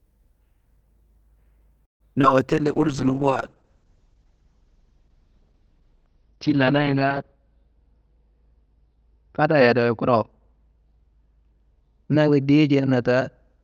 na hottelu gursu tullumbuwa ti ladayinga fadayero ye kurawo, nangu deyi jeyina ta